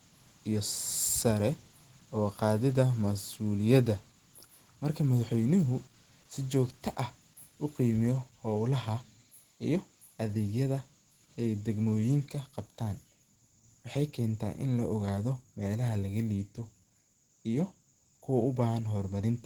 iyo sari uqaadida masuliyada, marka madax weynuhu si joogta ah uqiimeyo holaha iyo adeegyadu ee degmoyinka qabtaan, waxeey keenta in uu ogaado meelaha laga liito iyo kuwa ubahan hor marinta